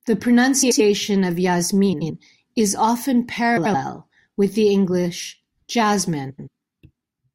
The pronunciation of "Yasmin" is often parallel with the English "Jasmine".